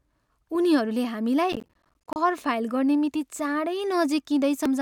उनीहरूले हामीलाई कर फाइल गर्ने मिति चाँडै नजिकिँदैछ